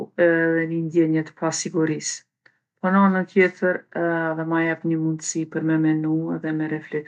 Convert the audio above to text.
edhe ni ndjenje t'pasigurisë. Po n'anën tjetër ma jep edhe ni mundsi me reflektu edhe me